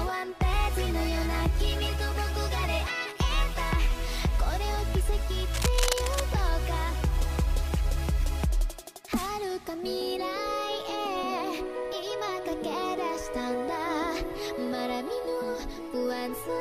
月のような君と僕が出会えたこれを奇跡っていうのか遥か未来へ今駆け出したんだまだ見ぬ不安す